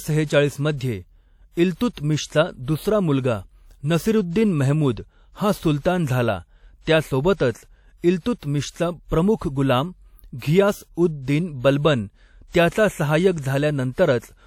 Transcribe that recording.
सेहेचाळीस मध्ये इल्तुतमिशचा दुसरा मुलगा नसिरुद्दीन महमूद हा सुलतान झाला, त्यासोबतच इल्तुतमिशचा प्रमुख गुलाम घियास उद दीन बलबन त्याचा सहाय्यक झाल्यानंतरच